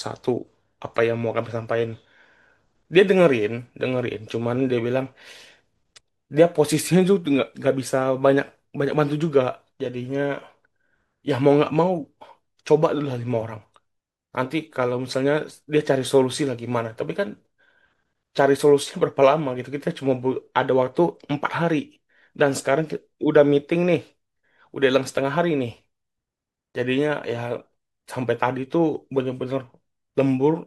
persatu apa yang mau kami sampaikan dia dengerin dengerin cuman dia bilang dia posisinya juga nggak nggak bisa banyak banyak bantu juga jadinya ya mau nggak mau coba dulu lah lima orang nanti kalau misalnya dia cari solusi lah gimana tapi kan cari solusinya berapa lama gitu kita cuma bu- ada waktu empat hari dan sekarang ki- udah meeting nih udah hilang setengah hari nih jadinya ya sampai tadi tuh bener-bener lembur